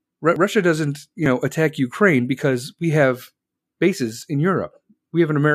R- Russia doesn't, you know, attack Ukraine because we have bases in Europe. We have an